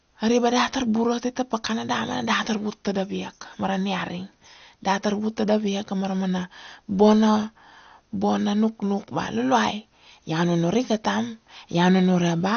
Ari ba da tar bura tai ta pakana damana da tar vut tadav ia ka ma ra niaring, dat tar vut tadav ia ka mara mana bona, bona nuknuk, ba Luluai iau nunur ika tam, iau nunure ba